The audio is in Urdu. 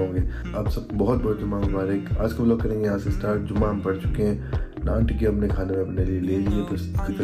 ہوں گے آپ سب بہت بہت جمعہ مبارک آج کا بلاگ کریں گے یہاں سے اسٹارٹ جمعہ ہم پڑھ چکے ہیں نان ٹکی ہم نے کھانے میں اپنے لیے لے لیے بس فی